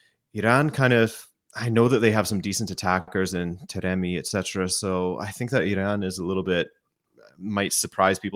Iran kind of I know that they have some decent attackers in Taremi, etc. So I think that Iran is a little bit might surprise people.